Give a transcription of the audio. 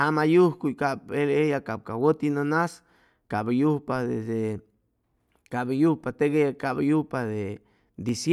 jama yujcuy capo eya cap ca wʉti nʉʉ nas cap hʉy yujpa desde cap hʉy yujpa teg eya cap hʉy yujpa de